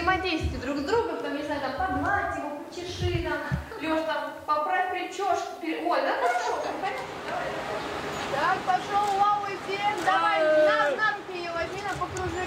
взаимодействуйте друг с другом, там, не знаю, там, погладь его, почеши, там, Леш, там, поправь прическу. Пере... Ой, да хорошо, Так, пошел вау эффект, давай, на, на руки ее возьми, на покружи